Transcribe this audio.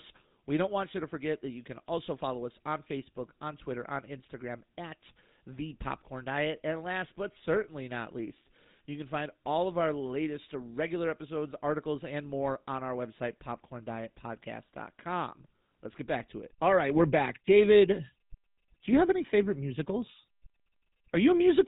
we don't want you to forget that you can also follow us on Facebook, on Twitter, on Instagram at The Popcorn Diet. And last but certainly not least, you can find all of our latest regular episodes, articles, and more on our website, popcorndietpodcast.com. Let's get back to it. All right, we're back. David, do you have any favorite musicals? Are you a musicals